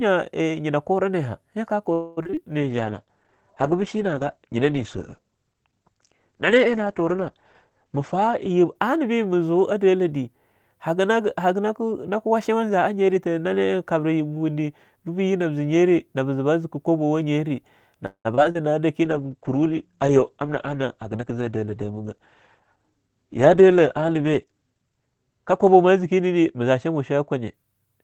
eh nyinah kureneh ha, hein ka kurub ne ja na haga bu shinaga nyina ne swah'a nane eing natura na ma fa yib anah beh ma zo a Dalah deh, haga na ke haganaki wachiwah za'a nyere ta nani eing kabbrah yiba wundi bibah yi nab ze nyere naba ze ba ziki kobwa nyere nabah ze na dakeh ba kurwa deh, aiyo amna ana haga naki zeh a Dalah damaga ya Dalah anabe ka kwabow ma zike ne deh, ma za sham chwayah kwanye,